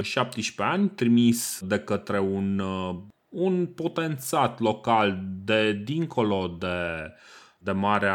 17 ani trimis de către un, uh, un potențat local de dincolo de, de Marea